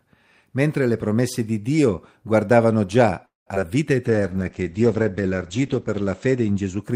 mentre le promesse di Dio guardavano già alla vita eterna che Dio avrebbe elargito per la fede in Gesù